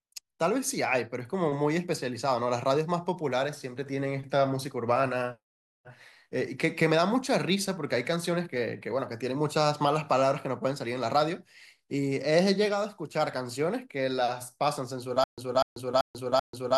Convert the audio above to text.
tal vez sí hay, pero es como muy especializado, ¿no? Las radios más populares siempre tienen esta música urbana, eh, y que, que me da mucha risa porque hay canciones que, que, bueno, que tienen muchas malas palabras que no pueden salir en la radio. Y he llegado a escuchar canciones que las pasan censuradas